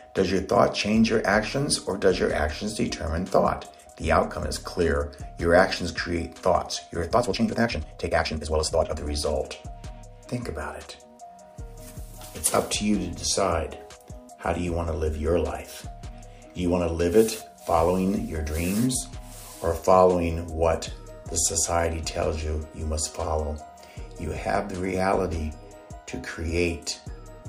Does your thought change your actions, or does your actions determine thought? The outcome is clear. Your actions create thoughts. Your thoughts will change with action. Take action as well as thought of the result. Think about it. It's up to you to decide. How do you want to live your life? Do you want to live it following your dreams or following what the society tells you you must follow? You have the reality to create